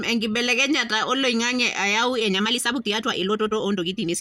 enkibelekenyata oloingange ayau enyamali sapuk tiatua elototo ontokitin